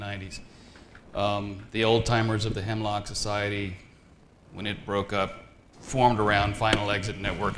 Um, the old timers of the Hemlock Society, when it broke up, formed around Final Exit Network